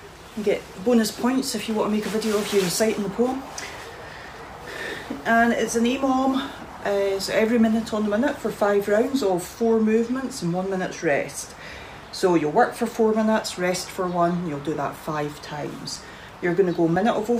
You get bonus points if you want to make a video of you reciting the poem. And it's an EMOM, uh, so every minute on the minute for five rounds of four movements and one minute's rest. So you'll work for four minutes, rest for one, you'll do that five times. You're going to go minute of